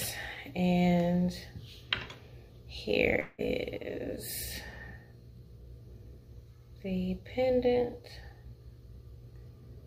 And here is the pendant.